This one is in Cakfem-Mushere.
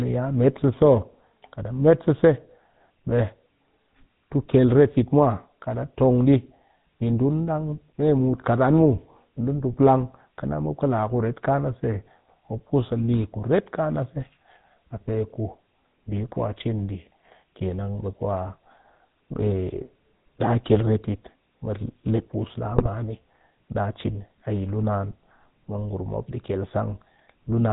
le ya met sezse o, kat met sezse ɓe tu kyel retyit muwa, kat a tong dɨ yi dunni dang me muut kat muw be ndu tu plang mop kɨ le kuret se ka na mop pus a li kuret ka naa se, pe ku mbi kwa cin dɨ se ken nan. ɓe kwa da kyel retyit mɨ le pus laa man ni kyel retyit mɨ le puus la man ni da'a cin a luu naan be ngurum mop di kyel san luu